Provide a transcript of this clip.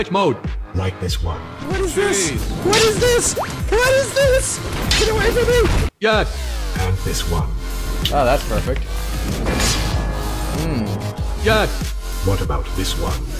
mode like this one. What is this? Jeez. What is this? What is this? Get away from me! Yes! And this one. Oh, that's perfect. Hmm. Yes! What about this one?